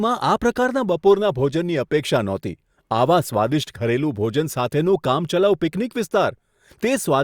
આ પ્રકારના બપોરના ભોજનની અપેક્ષા નહોતી આવા સ્વાદિષ્ટ ઘરેલું ભોજન સાથેનું કામચલાઉ પિકનિક વિસ્તાર! તે